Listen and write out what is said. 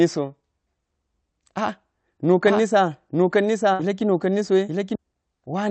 niso a'a, nuka̱n nisa̱. Yeklakiɗe nkan nisa̱ wani